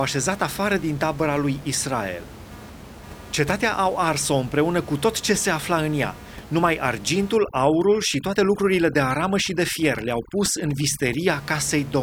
așezat afară din tabăra lui Israel. Cetatea au ars-o împreună cu tot ce se afla în ea. Numai argintul, aurul și toate lucrurile de aramă și de fier le-au pus în visteria casei